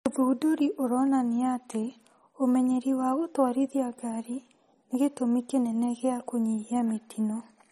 ũthudũri ũronania atĩ ũmenyeri wa gũtwarithia ngari nĩ gĩtũmi kĩnene gĩa kũnyihia mĩtino